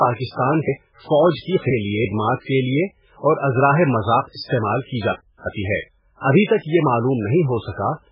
پاکستان کے لیے فوج کی خدمات کے لیے اور ازراہ مذاق استعمال کی جاتی ہے ابھی تک یہ معلوم نہیں ہو سکا